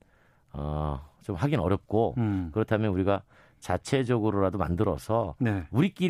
어좀 하긴 어렵고 음. 그렇다면 우리가 자체적으로라도 만들어서 네. 우리끼리